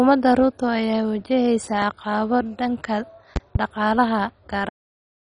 Xukuumada Ruto ayaa wajaheysa caqabado dhanka dhaqaalaha ah gaar